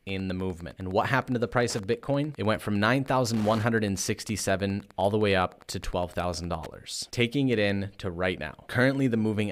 in the movement. And what happened to the price of Bitcoin? It went from 9,167 all the way up to $12,000. Taking it in to right now. Currently, the moving